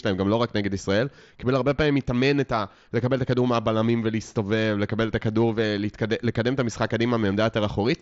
שלהם, גם לא רק נגד ישראל, קיבל הרבה פעמים התאמן את ה... לקבל את הכדור מהבלמים ולהסתובב, לקבל את הכדור ולקדם את המשחק קדימה מעמדה יותר אחורית,